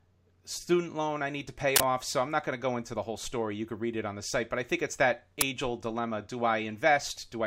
student loan I need to pay off. So I'm not going to go into the whole story. You could read it on the site, but I think it's that age-old dilemma: Do I invest? Do I